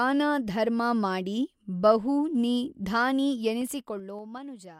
ದಾನ ಧರ್ಮ ಮಾಡಿ ಬಹು ನಿ ಧಾನಿ ಎನಿಸಿಕೊಳ್ಳೊ ಮನುಜ